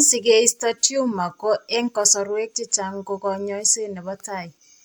si keisto tumor ko eng' kasarwek chechang' ko kaany'ayseet ne po tai.